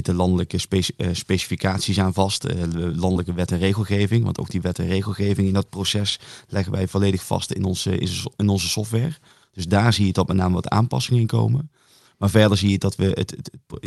zitten landelijke eh, specificaties aan vast, eh, landelijke wet en regelgeving. Want ook die wet en regelgeving in dat proces leggen wij volledig vast in onze, in onze software. Dus daar zie je dat met name wat aanpassingen in komen. Maar verder zie je dat we het, het,